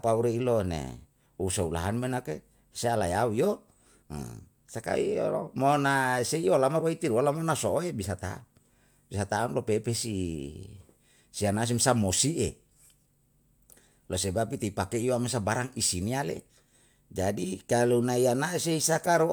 pau ri lon ne, u solahan mena ke sea la yau yo. Sakai iyo lo, mo nai seiyolama koiwalam na soe bisa ta? Bisa taam lo pepesi sianasi sammosi'e. Lo sebab itu pakeyo ama sabarang isiniya le, jadi kalu nayanai sei isaka rua